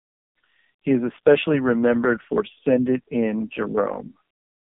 He is especially remembered for Send It In, Jerome!